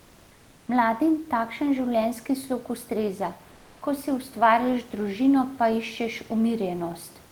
Mladim takšen življenjski slog ustreza, ko si ustvarjaš družino, pa iščeš umirjenost.